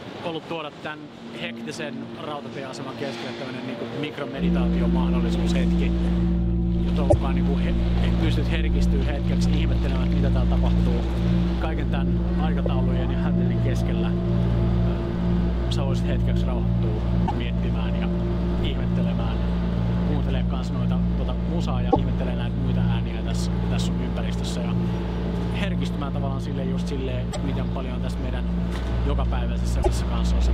ollut tuoda tämän hektisen rautatieaseman keskelle tämmöinen niin mikromeditaation mahdollisuus hetki. Ja toivon mukaan niin he, he pystyt herkistyy hetkeksi ihmettelemään, mitä täällä tapahtuu kaiken tämän aikataulujen ja hätäinen keskellä. Sä voisit hetkeksi rauhoittua miettimään ja ihmettelemään. Kuuntelee myös noita tuota musaa ja ihmettelee näitä muita ääniä tässä, tässä sun ympäristössä. Ja herkistymään tavallaan sille just silleen, että miten paljon tässä meidän jokapäiväisessä arkisessa kanssa on